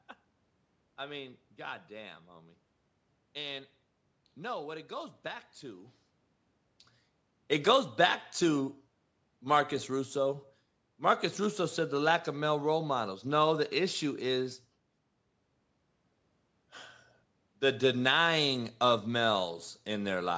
I mean, goddamn, homie. And no, what it goes back to, it goes back to Marcus Russo. Marcus Russo said the lack of male role models. No, the issue is the denying of males in their